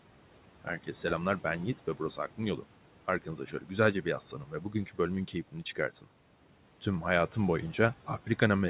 Herkese selamlar ben Yiğit ve burası Aklın Yolu. Arkanıza şöyle güzelce bir yaslanın ve bugünkü bölümün keyfini çıkartın. Tüm hayatım boyunca Afrikan